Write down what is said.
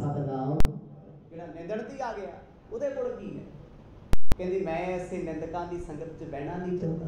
ਸਕਦਾ ਜਿਹੜਾ ਨਿੰਦਣ ਤੇ ਆ ਗਿਆ ਉਹਦੇ ਕੋਲ ਕੀ ਹੈ ਕਹਿੰਦੀ ਮੈਂ ਐਸੇ ਨਿੰਦਕਾਂ ਦੀ ਸੰਗਤ 'ਚ ਬਹਿਣਾ ਨਹੀਂ ਚਾਹੁੰਦਾ